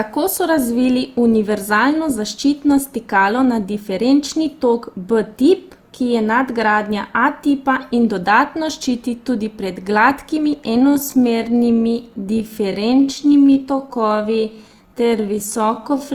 Tako so razvili univerzalno zaščitno stikalo na diferenčni tok B tip, ki je nadgradnja A tipa in dodatno ščiti tudi pred gladkimi enosmernimi diferenčnimi tokovi ter